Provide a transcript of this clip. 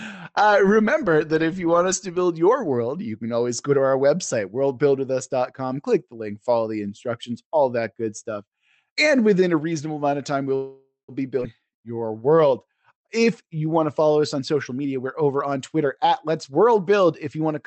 uh, remember that if you want us to build your world, you can always go to our website, worldbuildwithus.com, click the link, follow the instructions, all that good stuff. And within a reasonable amount of time, we'll be building your world. If you want to follow us on social media, we're over on Twitter at Let's World Build. If you want to